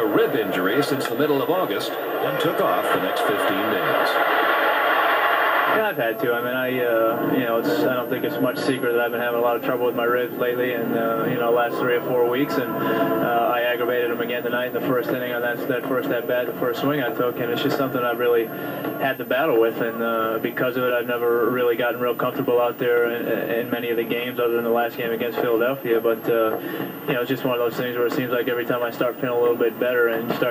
a rib injury since the middle of August and took off the next 15 days. Yeah, I've had to. I mean, I uh, you know, it's. I don't think it's much secret that I've been having a lot of trouble with my ribs lately, and uh, you know, last three or four weeks, and uh, I aggravated them again tonight in the first inning on that that first at bat, the first swing I took, and it's just something I've really had to battle with, and uh, because of it, I've never really gotten real comfortable out there in, in, many of the games, other than the last game against Philadelphia. But uh, you know, it's just one of those things where it seems like every time I start feeling a little bit better and start